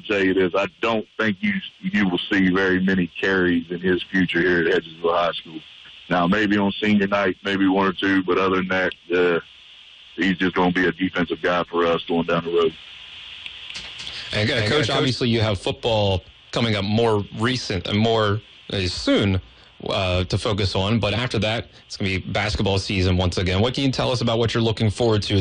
tell you this: I don't think you you will see very many carries in his future here at Hedgesville High School. Now, maybe on senior night, maybe one or two, but other than that, uh, he's just going to be a defensive guy for us going down the road. And uh, coach, obviously, you have football coming up more recent and more uh, soon uh, to focus on. But after that, it's going to be basketball season once again. What can you tell us about what you're looking forward to